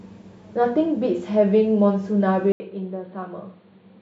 nothing beats having Monsunabe in the summer